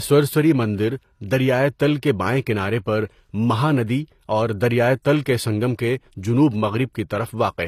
سورسوری مندر دریائے تل کے بائیں کنارے پر مہانادی اور دریائے تل کے سنگم کے جنوب مغرب کی طرف واقع